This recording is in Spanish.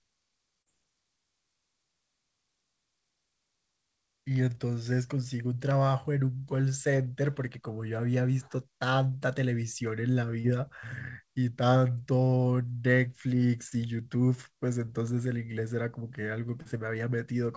Y entonces consigo un trabajo en un call center porque como yo había visto tanta televisión en la vida y tanto Netflix y YouTube, pues entonces el inglés era como que algo que se me había metido